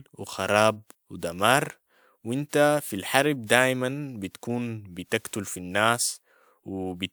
و خراب و دمار و إنت في الحرب دايما بتكون بتكتل في الناس و